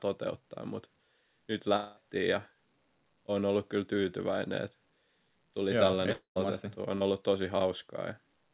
toteuttaa, mutta nyt lähettiin ja on ollut kyllä tyytyväinen, että tuli Joo, tällainen aloitettu, on ollut tosi hauskaa. Ja...